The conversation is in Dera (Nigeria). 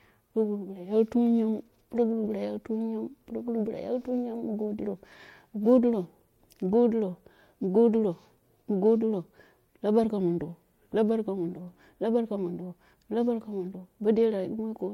proguru biyu yeti mini, bo ye kɨɨ wu, proguru bili yaiki mini, na godiro, go diro go diro mi godiro mu godiro la burka nondo la burka mondo la barka mondo, la barka mondo bo derai dumoi koni,